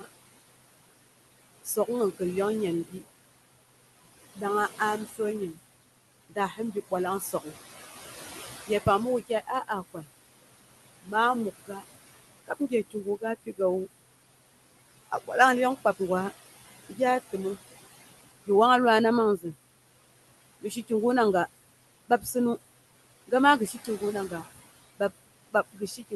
sok'ung gin cyong nyangi dangnga am sonyim daa hin bi bwalang sok'ung. Yepang mi wakyai a a kwal maa mukga kab gyekigu ga pigawu, a bwalang lyong kpak gwa, gya təomong gi wang luana man zin mi shi kigunaga babsinu gimaa gi she kiguna